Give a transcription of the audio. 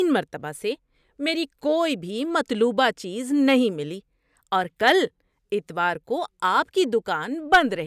مرتبہ سے میری کوئی بھی مطلوبہ چیز نہیں ملی اور کل اتوار کو آپ کی دکان بند